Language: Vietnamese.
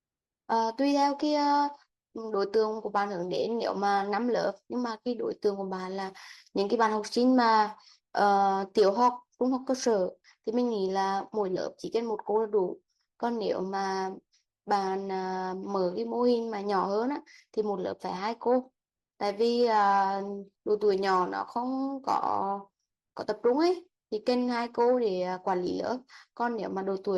Ờ, tùy theo cái ờ, đối tượng của bạn hướng đến nếu mà năm lớp nhưng mà cái đối tượng của bạn là những cái bạn học sinh mà ờ, tiểu học trung học cơ sở thì mình nghĩ là mỗi lớp chỉ cần một cô là đủ còn nếu mà bạn ờ, mở cái mô hình mà nhỏ hơn á thì một lớp phải hai cô tại vì ờ, độ tuổi nhỏ nó không có có tập trung ấy thì cần hai cô để ờ, quản lý lớp còn nếu mà độ tuổi